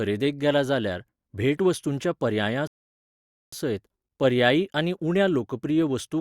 खरेदेक गेला जाल्यार, भेटवस्तूंच्या पर्यायां सयत, पर्यायी आनी उण्या लोकप्रिय वस्तूं